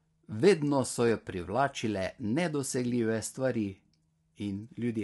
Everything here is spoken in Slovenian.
Vedno so jo privlačile nedosegljive stvari in ljudje.